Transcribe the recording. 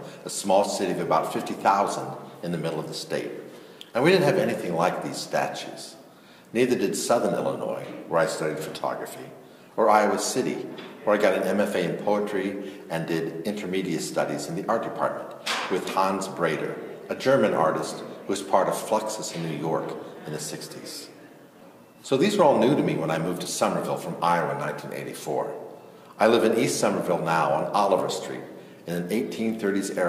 a small city of about 50,000 in the middle of the state. And we didn't have anything like these statues. Neither did Southern Illinois, where I studied photography, or Iowa City, where I got an MFA in poetry and did intermediate studies in the art department with Hans Breder, a German artist who was part of Fluxus in New York in the 60s. So these were all new to me when I moved to Somerville from Iowa in 1984. I live in East Somerville now on Oliver Street in an 1830s